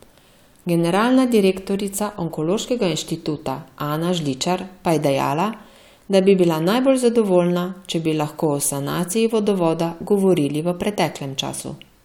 Generalna direktorica onkološkega inštituta Ana Žličar pa je dejala, da bi bila najbolj zadovoljna, če bi lahko o sanaciji vodovoda govorili v preteklem času.